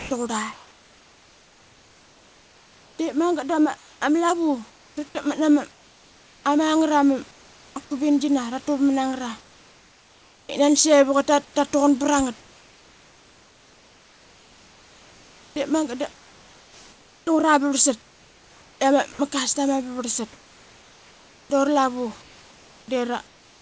tuqura dep mangat dama lavu ratuvup nama ngat ama kubingina i ratuvam nangat ip nani sevuk ip tatuqan brangat dep mangat da lungra ba varsat i ama cutsoma ba varsat doralavu de